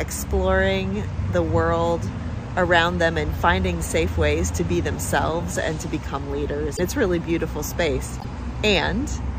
exploring the world around them and finding safe ways to be themselves and to become leaders. it's really beautiful space. And